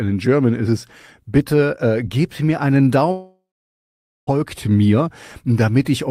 and in German it is bitte äh, gebt mir einen Daumen folgt mir, damit ich